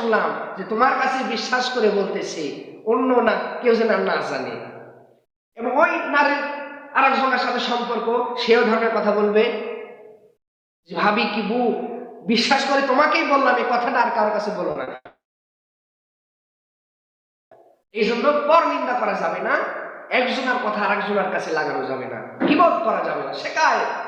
শুনলাম যে তোমার কাছে বিশ্বাস করে বলতেছে অন্য না কেউ যেন না জানে এবং ওই নারীর আর একজনের সাথে সম্পর্ক সেও ধরনের কথা বলবে যে ভাবি কি বু বিশ্বাস করে তোমাকেই বললাম এই কথাটা আর কারোর কাছে বলো না এই জন্য পর নিন্দা করা যাবে না একজনের কথা আর একজনের কাছে লাগানো যাবে না কিবোধ করা যাবে না শেখায়